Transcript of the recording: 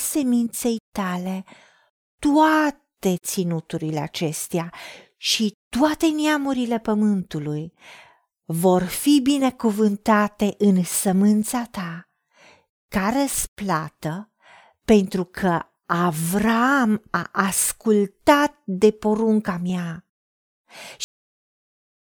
seminței tale toate ținuturile acestea și toate neamurile pământului, vor fi binecuvântate în sămânța ta, care splată pentru că Avram a ascultat de porunca mea și păzit